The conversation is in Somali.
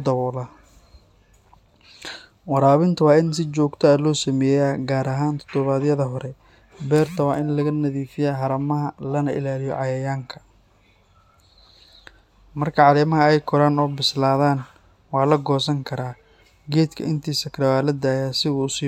daboolaa. Waraabinta waa in si joogto ah loo sameeyaa, gaar ahaan toddobaadyada hore. Beerta waa in laga nadiifiyaa haramaha lana ilaaliyo cayayaanka. Marka caleemaha ay koraan oo bislaadaan, waa la goosan karaa. Geedka intiisa kale waa la daayaa si uu u sii